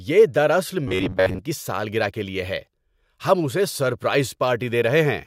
یہ دراصل میری بہن کی سالگرہ کے لیے ہے۔ ہم اسے سرپرائز پارٹی دے رہے ہیں۔